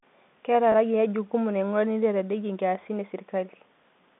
Keeta raiyua jukumu naing'urarie netadedeyie nkiasin e sirkali